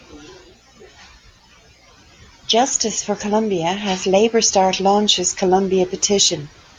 Justice for Colombia has "LabourStart Launches Colombia Petition".